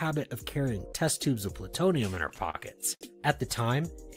habit of carrying test tubes of plutonium in her pockets. At the time, it